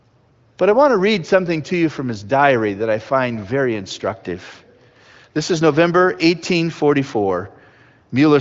But I want to read something to you from his diary that I find very instructive. This is November 1844. Mueller